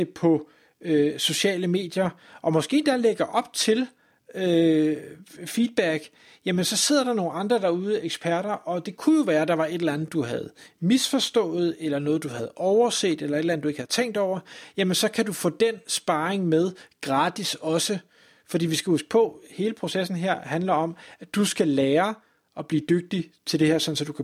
på øh, sociale medier, og måske der lægger op til øh, feedback, jamen så sidder der nogle andre derude, eksperter, og det kunne jo være, at der var et eller andet, du havde misforstået, eller noget, du havde overset, eller et eller andet, du ikke havde tænkt over, jamen så kan du få den sparring med gratis også, fordi vi skal huske på, hele processen her handler om, at du skal lære at blive dygtig til det her, sådan så du kan